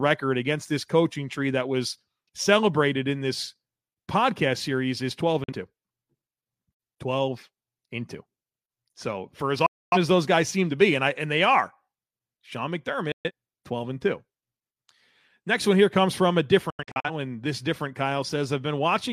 record against this coaching tree that was celebrated in this podcast series is 12 2. 12 and 2. So for as as those guys seem to be, and I and they are, Sean McDermott, 12 and 2. Next one here comes from a different Kyle, and this different Kyle says, I've been watching